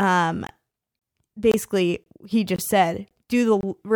um, basically he just said, "Do the